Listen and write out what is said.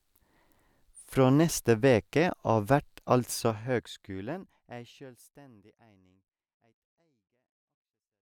Frå neste veke av vert altså høgskulen ei sjølvstendig eining, eit eige